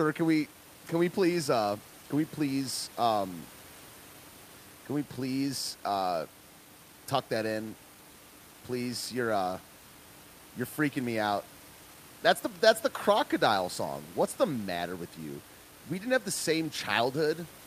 can we, can we please, uh, can we please um, can we please uh, tuck that in? Please, you're uh, you're freaking me out. That's the that's the crocodile song. What's the matter with you? We didn't have the same childhood.